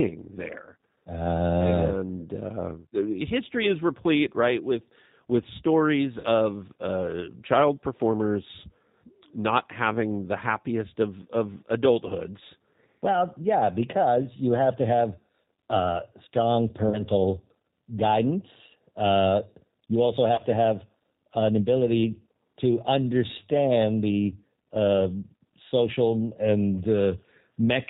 there. Oh. And uh, history is replete, right, with with stories of uh, child performers not having the happiest of of adulthoods. Well, yeah, because you have to have uh, strong parental guidance. Uh, you also have to have an ability to understand the uh, social and uh,